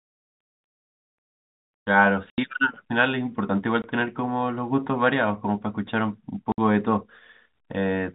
claro, sí. bueno, al final es importante igual tener como los gustos variados, como para escuchar un, un poco de todo. Eh,